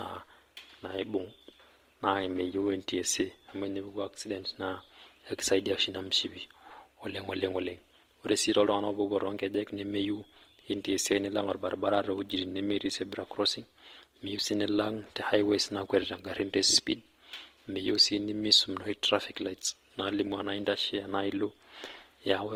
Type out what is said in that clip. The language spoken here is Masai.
mishipi naaibug naa meyieu NTSA amu tenepuku accident naa ekisaidia oshi ena moshipi oleng oleng ore sii too iltung'ana opuo too nkejek meyieu NTSA nilag orbaribara tewueji nemetii zebra crossing nemeyieu sii nilag tee higways nakwetita egarin tee speed meyieu sii [nimisum enoshi traffic lights]nalimu ena entashe tenaa elo amu ore